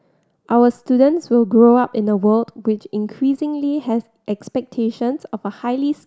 our students will grow up in a world which increasingly has expectations of a highly